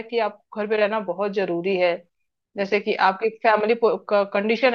कि आप घर पे रहना बहुत जरूरी है जैसे कि आपकी फैमिली कंडीशन